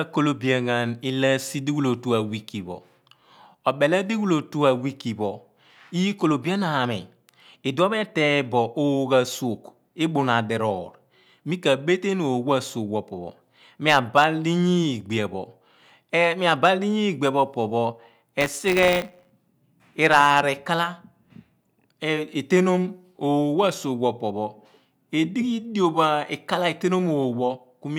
rakolo bian ghan ilo asidu ghul otu-abiweeki pho. obeel adughul otu a weeki pho ikolobian ami meem di eteeny oogn pho a suorgh pho, mi a baal diyaa igbea pho, mea baal diyaah igbea pho opo pho esigh iraar ikalah etenom oogh pho asuogh pho opo pho. Edighi dioph ikalah eteanom oogh pho a suugh pho kumi